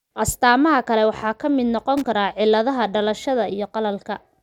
Astaamaha kale waxaa ka mid noqon kara cilladaha dhalashada iyo qalalka.